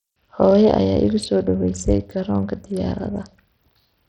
Hoyo aya ikusodowese koronka diyaradha.